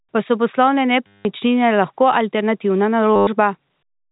Pa so poslovne nepremičnine lahko alternativna naložba?